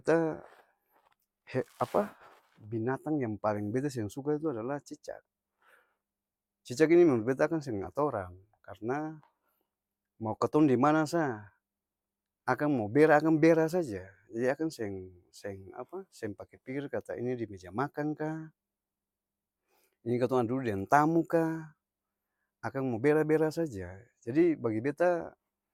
beta binatang yang paleng beta seng suka itu adalah cicak, cicak ini menurut beta akang seng atorang, karna mau katong dimana sa, akang mo bera akang bera saja lia akang seng, seng apa? Seng pake pikir kata ini di meja makang kaa, ini katong ada dudu deng tamu kaa, akang mo bera, bera saja! Jadi bagi beta,